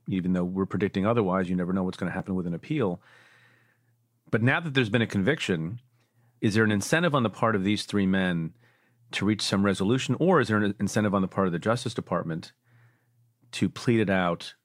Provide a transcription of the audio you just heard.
even though we're predicting otherwise, you never know what's going to happen with an appeal. But now that there's been a conviction, is there an incentive on the part of these three men to reach some resolution, or is there an incentive on the part of the Justice Department to plead it out